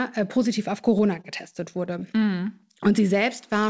äh, positiv auf Corona getestet wurde. Mhm. Und sie selbst war